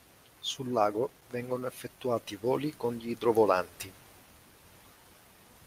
Sul lago vengono effettuati voli con gli idrovolanti.